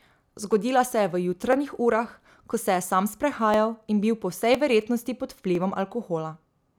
Zgodila se je v jutranjih urah, ko se je sam sprehajal in bil po vsej verjetnosti pod vplivom alkohola.